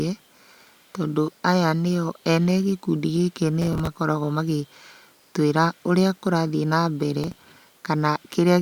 tondũ aya nĩo, ene gĩkundi gĩkĩ nĩo makoragwo magĩtwĩra ũrĩa kũrathiĩ na mbere, kana kĩrĩa